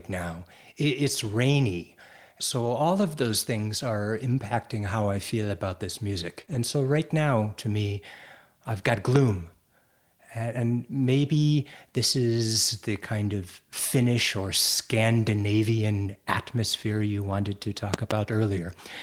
now, it's rainy. So, all of those things are impacting how I feel about this music. And so, right now, to me, I've got gloom. And maybe this is the kind of Finnish or Scandinavian atmosphere you wanted to talk about earlier,